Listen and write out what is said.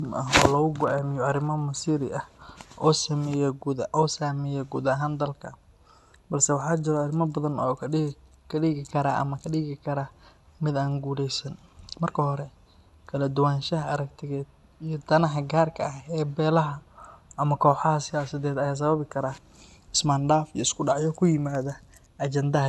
oo sameeye gudaha dulka, marka hore danaha gaarka ee beelaha, ayaa sababi karaa